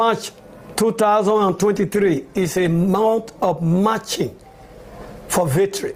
March 2023 is a month of marching for victory